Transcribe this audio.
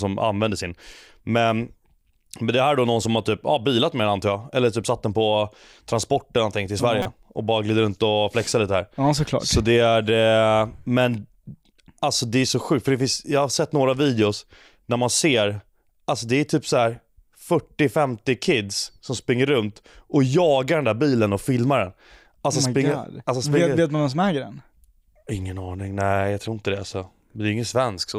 som använder sin. Men, men det här är då någon som har typ, ja, bilat med den antar jag. Eller typ satt den på transport någonting till Sverige. Mm. Och bara glider runt och flexar lite här. Ja, såklart. Så det är det. Eh, men Alltså det är så sjukt, för det finns, jag har sett några videos när man ser, alltså det är typ så här 40-50 kids som springer runt och jagar den där bilen och filmar den. Alltså oh springer, alltså springer... Vet, vet man vem som äger den? Ingen aning, nej jag tror inte det alltså. Det är ingen svensk så